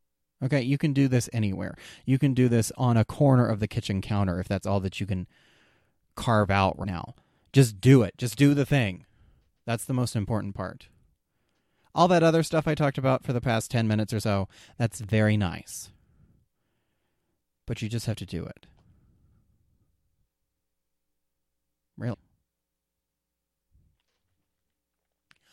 Okay, you can do this anywhere. You can do this on a corner of the kitchen counter if that's all that you can carve out now. Just do it. Just do the thing. That's the most important part. All that other stuff I talked about for the past 10 minutes or so, that's very nice. But you just have to do it. Really.